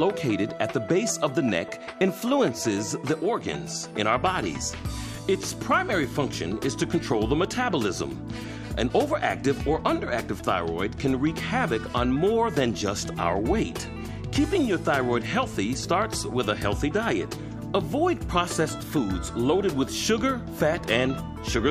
located at the base of the neck influences the organs in our bodies. Its primary function is to control the metabolism. An overactive or underactive thyroid can wreak havoc on more than just our weight. Keeping your thyroid healthy starts with a healthy diet. Avoid processed foods loaded with sugar, fat, and sugar